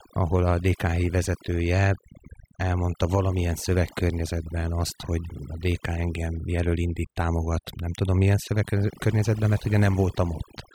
ahol a DKI vezetője elmondta valamilyen szövegkörnyezetben azt, hogy a DK engem jelöl indít, támogat, nem tudom milyen szövegkörnyezetben, mert ugye nem voltam ott.